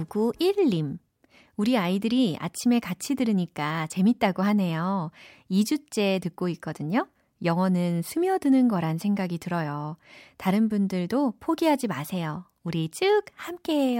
4991님. 우리 아이들이 아침에 같이 들으니까 재밌다고 하네요. 2주째 듣고 있거든요. 영어는 스며드는 거란 생각이 들어요. 다른 분들도 포기하지 마세요. 우리 쭉 함께해요.